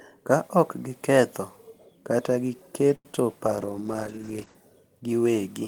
Ka ok giketho kata giketo paro maggi giwegi,